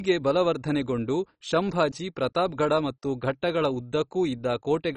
ಬಲವರ್ಧನೆಗೊಂಡು, ಶಂಭಾಜಿ ಪ್ರತಾಪ್ಗಢ ಮತ್ತು ಘಟ್ಟಗಳ ಉದ್ದಕ್ಕೂಇದ್ದ ಕೋಟೆಗಳ